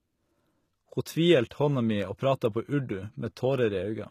Ho tviheldt handa mi og prata på urdu, med tårer i auga.